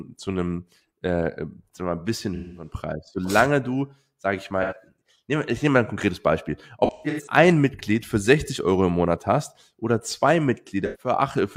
zu einem äh, mal, bisschen Preis. Solange du, sage ich mal, ich nehme mal ein konkretes Beispiel. Ob du jetzt ein Mitglied für 60 Euro im Monat hast oder zwei Mitglieder für, ach, für